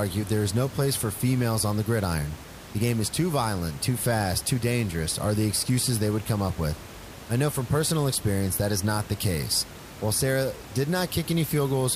argue there is no place for females on the gridiron. The game is too violent, too fast, too dangerous, are the excuses they would come up with. I know from personal experience that is not the case. While Sarah did not kick any field goals